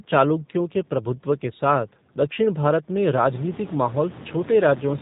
चालुक्यों के प्रभुत्व के साथ दक्षिण भारत में राजनीतिक माहौल छोटे राज्यों